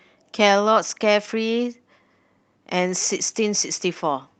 Kellogg's Carefree and sixteen sixty four